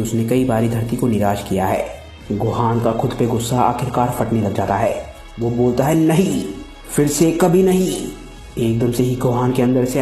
उसने कई बारी धरती को निराश किया है गोहान का खुद पे गुस्सा आखिरकार फटने लग जाता है वो बोलता है नहीं फिर से कभी नहीं एकदम से ही गोहान के अंदर से